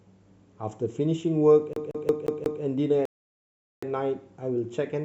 after finishing work and dinner at night I will check and